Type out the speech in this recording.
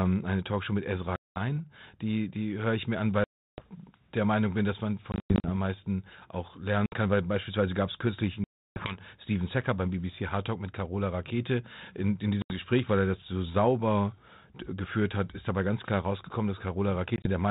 eine Talkshow mit Ezra Klein. Die, die höre ich mir an, weil der Meinung bin, dass man von denen am meisten auch lernen kann, weil beispielsweise gab es kürzlich ein Steven Secker beim BBC Hard Talk mit Carola Rakete. In, in diesem Gespräch, weil er das so sauber geführt hat, ist dabei ganz klar rausgekommen, dass Carola Rakete der